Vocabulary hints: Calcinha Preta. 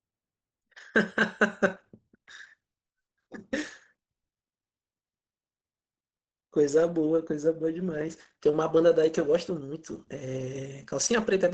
Coisa boa, coisa boa demais. Tem uma banda daí que eu gosto muito. É... Calcinha Preta é